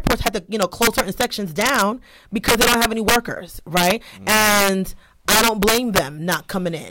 airports had to, you know, close certain sections down because they don't have any workers, right? Mm-hmm. And I don't blame them not coming in.